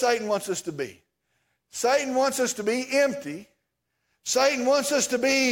Satan wants us to be Satan wants us to be empty, Satan wants us to be